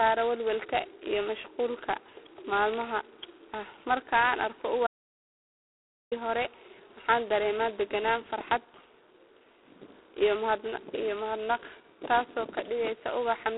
saara walwalka iyo mashquulka maalinlaha ah. Marka aan arko ubax, hore, waxaan dareemaa deganaan, farxad iyo mahadnaq taasoo ka dhigaysa ubaxa